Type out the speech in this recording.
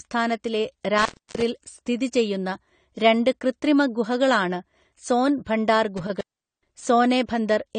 സംസ്ഥാനത്തിലെ സ്ഥിതി ചെയ്യുന്ന രണ്ട് കൃത്രിമ ഗുഹകളാണ് സോൻ ഭണ്ഡാർ സോനെഭന്ദർ